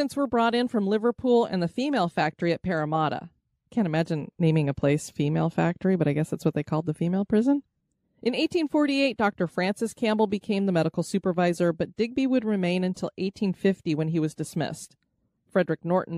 were brought in from Liverpool and the female factory at Parramatta. Can't imagine naming a place female factory, but I guess that's what they called the female prison. In 1848, Dr. Francis Campbell became the medical supervisor, but Digby would remain until 1850 when he was dismissed. Frederick Norton